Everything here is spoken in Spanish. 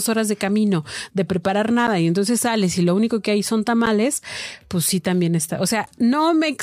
horas de camino, de preparar nada, y entonces sales y lo único que hay son tamales, pues sí también está. O sea, no me,